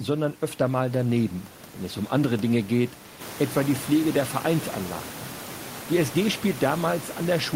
sondern öfter mal daneben, wenn es um andere Dinge geht, etwa die Pflege der Vereinsanlagen. Die SG spielt damals an der